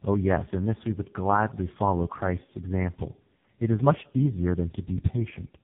Oh, yes, in this we would gladly follow Christ's example. It is much easier than to be patient.